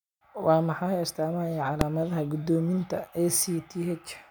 Waa maxay astamaha iyo calaamadaha go'doominta ACTH?